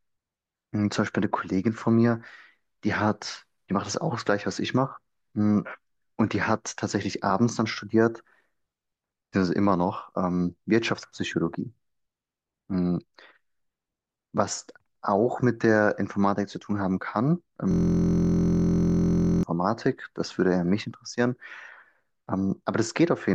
Hm, Zum Beispiel eine Kollegin von mir, Die hat, die macht das auch das Gleiche, was ich mache. Mm, Und die hat tatsächlich abends dann studiert, das ist immer noch, ähm, Wirtschaftspsychologie, Mm, was auch mit der Informatik zu tun haben kann. Ähm, Wirtschaftsinformatik, das würde eher mich interessieren. Ähm, aber das geht auf jeden